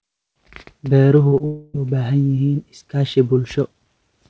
Beeruhu u baahan yihiin iskaashi bulsho.